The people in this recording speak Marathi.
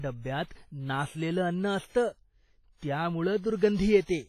डब्ब्यात नासलेलं अन्न असतं, त्यामुळं दुर्गंधी येते.